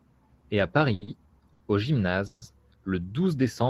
Et à Paris, au Gymnase , le douze décembre